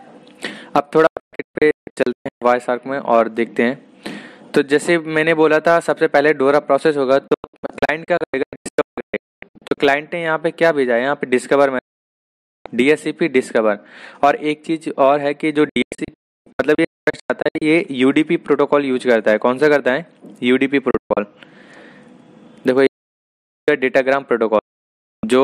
अब थोड़ा पैकेट पे चलते हैं वाई सार्क में और देखते हैं तो जैसे मैंने बोला था सबसे पहले डोरा प्रोसेस होगा तो क्लाइंट क्या करेगा डिस्कवर करेगा तो क्लाइंट ने यहाँ पे क्या भेजा है यहाँ पे डिस्कवर मैसेज डी डिस्कवर और एक चीज़ और है कि जो डी मतलब ये रिक्वेस्ट आता है ये यू प्रोटोकॉल यूज करता है कौन सा करता है यू प्रोटोकॉल देखो ये डेटाग्राम प्रोटोकॉल जो